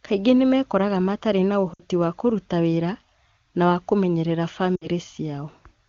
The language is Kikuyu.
kaingĩ nĩ mekoraga matarĩ na ũhoti wa kũruta wĩra na wa kũmenyerera famĩrĩ ciao,